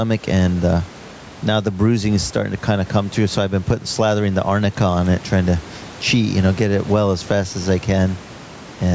stomach, and uh, now the bruising is starting to kind of come through. So I've been putting slathering the arnica on it, trying to cheat, you know, get it well as fast as I can. And